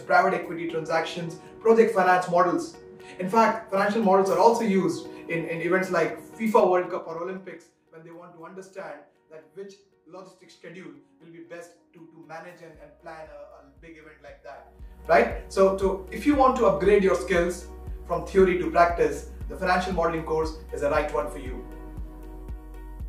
private equity transactions, project finance models. In fact, financial models are also used in, in events like FIFA World Cup or Olympics when they want to understand that which logistic schedule will be best to, to manage and, and plan a, a big event like that, right? So to, if you want to upgrade your skills from theory to practice, the financial modeling course is the right one for you.